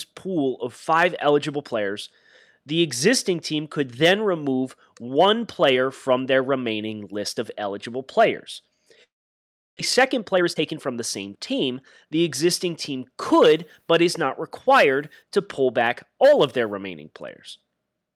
pool of 5 eligible players, the existing team could then remove one player from their remaining list of eligible players. second player is taken from the same team, the existing team could, but is not required, to pull back all of their remaining players.